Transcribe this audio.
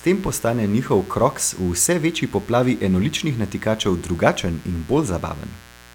tem postane njihov kroks v vse večji poplavi enoličnih natikačev drugačen in bolj zabaven.